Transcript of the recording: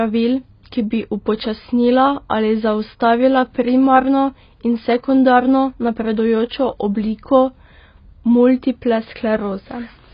zdravil, ki bi upočasnila ali zaustavila primarno in sekundarno napredujočo obliko multiple skleroze.